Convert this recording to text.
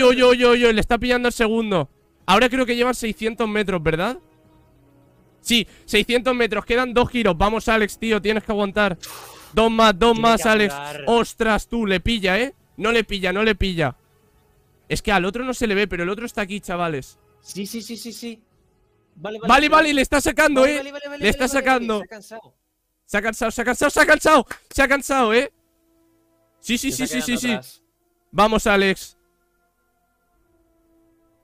uy, uy, uy, uy. le está pillando el segundo. Ahora creo que llevan 600 metros, ¿verdad? Sí, 600 metros. Quedan dos giros. Vamos, Alex, tío. Tienes que aguantar. Dos más, dos más, Alex. Ostras, tú. Le pilla, ¿eh? No le pilla, no le pilla. Es que al otro no se le ve, pero el otro está aquí, chavales. Sí, sí, sí, sí, sí. Vale, vale, vale, vale, le está sacando, ¿eh? le está sacando. Se ha cansado, se ha cansado, se ha cansado. Se ha cansado, ¿eh? Sí, sí, sí, sí, sí, sí. Vamos, Alex.